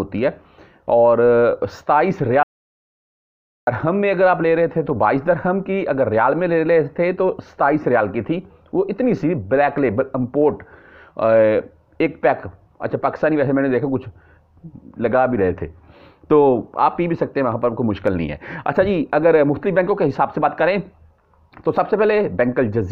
होती है और सताईस रियाल दरहम में अगर आप ले रहे थे तो 22 दरहम की अगर रियाल में ले रहे थे तो सताईस रियाल की थी वो इतनी सी ब्लैक लेबल इम्पोर्ट एक पैक अच्छा पाकिस्तानी वैसे मैंने देखा कुछ लगा भी रहे थे तो आप पी भी सकते हैं वहाँ पर कोई मुश्किल नहीं है अच्छा जी अगर मुख्तलि बैंकों के हिसाब से बात करें तो सबसे पहले बैंक